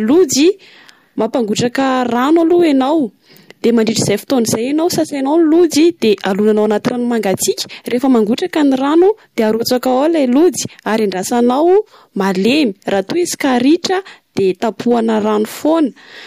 lojy, mampagotraka rano aloha enao. De mandritra izay fotoana izay enao, sasainao ny lojy de alonanao ao anaty rano mangatsiaka. Rehefa mangotraka ny rano de arotsakao ao ilay lojy ary endrasanao malemy. Raha toa izy ka ritra, de tapohana rano fôna